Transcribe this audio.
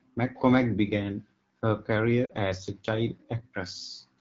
McCormack began her career as a child actress.